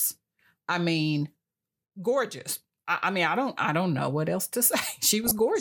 I mean, gorgeous. I, I mean, I don't, I don't know what else to say. She was gorgeous.